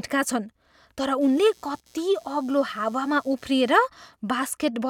फिटका छन् तर उनले कति अग्लो हावामा उफ्रिएर बास्केटबल